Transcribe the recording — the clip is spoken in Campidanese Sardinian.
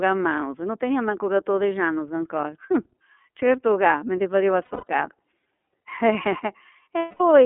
asciugamanus, non tenia mancu catodixiannus 'ncora certu ca mi ndi fadiat una stoccada, poi